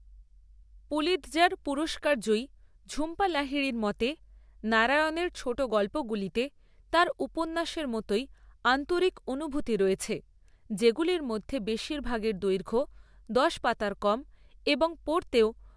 Pulitzer পুরস্কারজয়ী ঝুম্পা লাহিড়ির মতে, নারায়ণের ছোটগল্পগুলিতে তাঁর উপন্যাসের মতোই আন্তরিক অনুভূতি রয়েছে যেগুলির মধ্যে বেশীরভাগের দৈর্ঘ্য দশ পাতার কম এবং পড়তেও